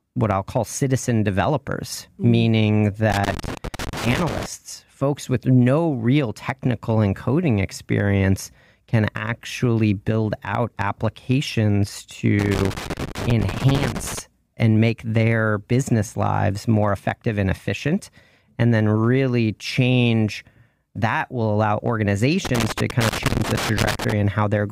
what I'll call citizen developers, mm-hmm. meaning that analysts, folks with no real technical and coding experience, can actually build out applications to enhance and make their business lives more effective and efficient, and then really change that will allow organizations to kind of change the trajectory and how they're